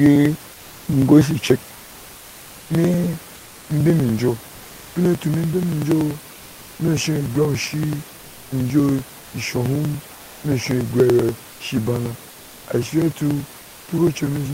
nigeŋ gwai shi chek mɛ bemi ŋjoh ubin ye su tuk, mi bemi njoh musun igwashi njoh sohum nusun igwaishi bana ashi yɔɔ tuk duko chumi shi jey